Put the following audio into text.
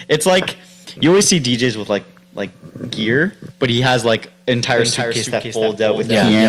it's like you always see DJs with like like gear, but he has like entire suitcase that folds out with yeah, pianos